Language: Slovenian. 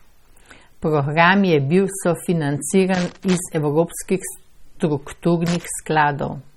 Program je bil sofinanciran iz evropskih strukturnih skladov.